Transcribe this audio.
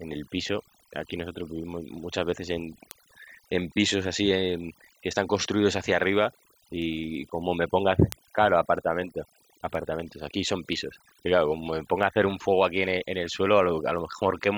en el piso. Aquí nosotros vivimos muchas veces en, en pisos así en- que están construidos hacia arriba y como me ponga a hacer, claro, apartamentos, apartamentos, aquí son pisos. Y claro, como me ponga a hacer un fuego aquí en el, en el suelo, a lo, a lo mejor quemo